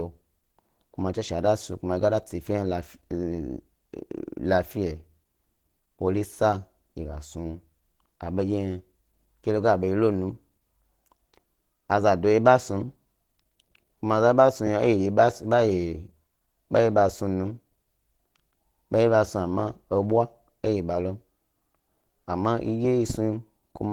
lo kuma tswashe wo ɗa snu kuma yi ga da tsi efe hna la n lafiya wori sa yi gas nu abo dye hna ke lo ga ɓa yi lonum, azado yeyo be snu, kuma ɓa snu yna eyi ba ye basnu numb a ye bas nu amma ebwa yi ɓa lonum, amma yi dye yi snu kuma